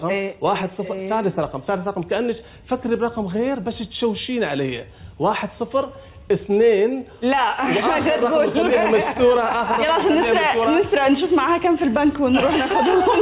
إيه واحد صفر إيه ثالث رقم ثالث رقم كانك فكري برقم غير بس تشوشين علي واحد صفر اثنين لا تقول مستوره اخر يلا عشان نسرع نسرع نشوف معاها كم في البنك ونروح ناخذهم